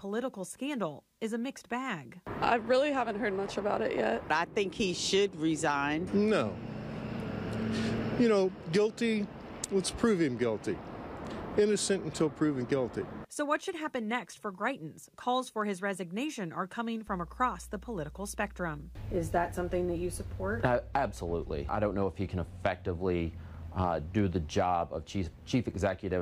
political scandal is a mixed bag. I really haven't heard much about it yet. I think he should resign. No. You know, guilty let's prove him guilty. Innocent until proven guilty. So, what should happen next for Greitens? Calls for his resignation are coming from across the political spectrum. Is that something that you support? Uh, absolutely. I don't know if he can effectively uh, do the job of chief, chief executive